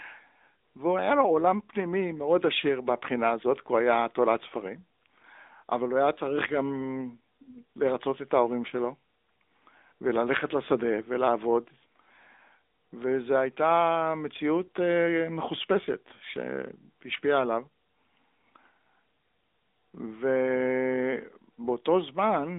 היה לו עולם פנימי מאוד עשיר מהבחינה הזאת, כי הוא היה תולעת ספרים, אבל הוא היה צריך גם לרצות את ההורים שלו, וללכת לשדה ולעבוד, וזו הייתה מציאות אה, מחוספסת שהשפיעה עליו. ו... באותו זמן,